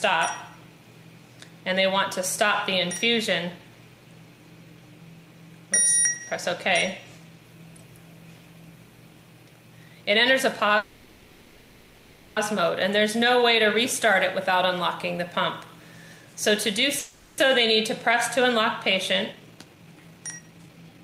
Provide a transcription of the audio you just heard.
stop, and they want to stop the infusion, oops, press OK, it enters a pause mode, and there's no way to restart it without unlocking the pump. So to do so, they need to press to unlock patient